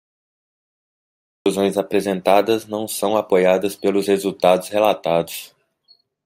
conclusões apresentadas não são apoiadas pelos resultados relatados.